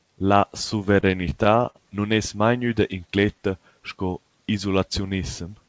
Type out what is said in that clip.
La suveranità nun es mai gnüda incletta sco isolaziunissem.